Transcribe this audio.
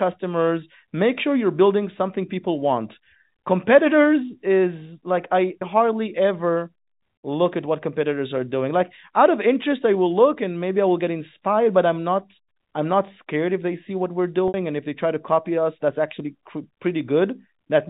customers. Make sure you're building something people want. Competitors is like I hardly ever look at what competitors are doing. Like out of interest, I will look and maybe I will get inspired, but I'm not I'm not scared if they see what we're doing and if they try to copy us. That's actually cr- pretty good. That